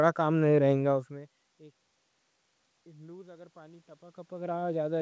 اگر پانی ٹپک رہا، زیادہ لیک